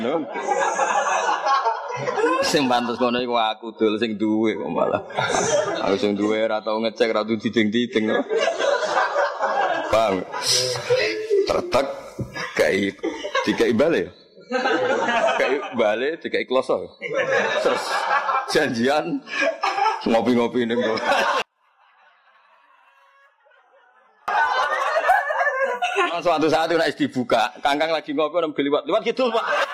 dong. Sing pantas kono iku aku dul sing duwe kok malah. Aku sing duwe ora tau ngecek ora tau diding-diding kok. Paham? Tertek kayak tiga ibale ya. Kayak balik, tiga ikloso. Ya? Terus janjian ngopi-ngopi nih. Memang suatu saat udah dibuka. Kangkang lagi ngopi orang beli buat lewat gitu pak.